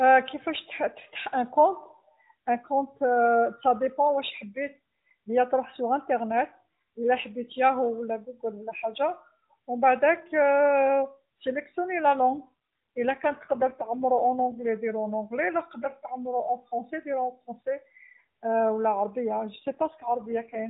كيفاش تفتح حساب، حساب على حسب واش حبيت، هي تروح في الإنترنت و لا حبيت ياهو و لا غوجل و لا حاجه، منبعد إختار اللغه، إلا كان تقدر تعمرو بالإنجليزي ديرو بالإنجليزي و إلا تقدر تعمرو بالفرنسي ديرو بالفرنسي و لا عربيه، معلاباليش إذا العربيه كاين